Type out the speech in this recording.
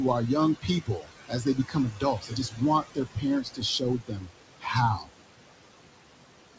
our young people as they become adults. They just want their parents to show them how.